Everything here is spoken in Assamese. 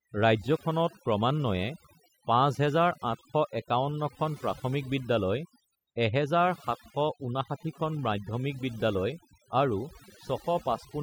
ৰাজ্যখনত ক্ৰমান্বয়ে ৫৮৫১খন প্ৰাথমিক বিদ্যালয়, ১৭৫৯খন মাধ্যমিক বিদ্যালয় আৰু ৬৫৫খন